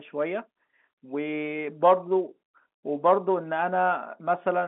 شويه وبرضو وبرضو ان انا مثلا